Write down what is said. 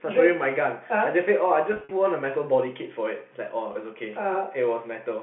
so I show you my gun I just say oh I just put on a metal body kit for it it's like oh it's okay it was metal